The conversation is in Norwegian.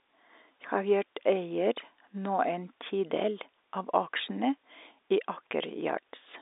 Havyard eier nå en tidel av aksjene i Aker Yards.